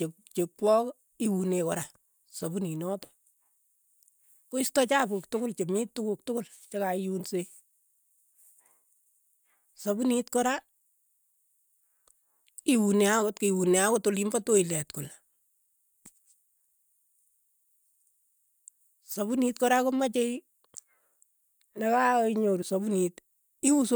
chek chekwok iunee kora sapuniit notok, koisto chapuuk tokol che mii tukuk tukul cha kaiyunsee, sapunit kora iunee akot iunee akot olin'pa toilet kole, sapunit kora komachei ii nakainyoru sapunit iunsee